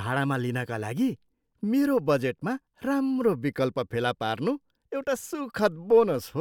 भाडामा लिनका लागि मेरो बजेटमा राम्रो विकल्प फेला पार्नु एउटा सुखद बोनस